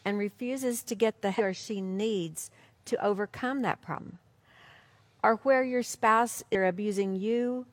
and refuses to get the or she needs to overcome that problem, or where your spouse either abusing you